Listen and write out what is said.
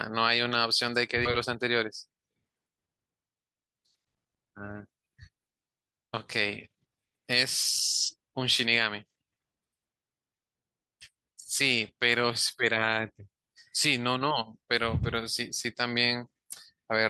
no hay una opción de que diga los anteriores. Ah, ok, es un Shinigami. Sí, pero espérate. Sí, no, no, pero, pero sí, sí también, a ver,